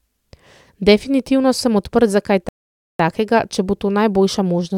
Definitivno sem odprt za kaj takega, če bo to najboljša možnost